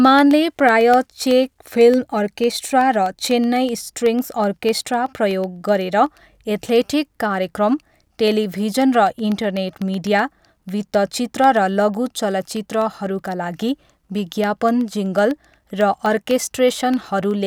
रहमानले प्रायः चेक film orchestra र चेन्नई स्ट्रिङ्ग्स अर्केस्ट्रा प्रयोग गरेर एथलेटिक कार्यक्रम, टेलिभिजन र इन्टरनेट मिडिया, वृत्तचित्र र लघु चलचित्रहरूका लागि विज्ञापन जिङ्गल र अर्केस्ट्रेसनहरू